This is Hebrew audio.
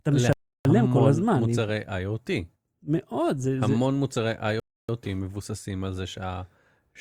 אתה משלם כל הזמן. זה נכון להמון מוצרי IoT. מאוד. זה, המון זה... מוצרי IoT מבוססים על זה שה,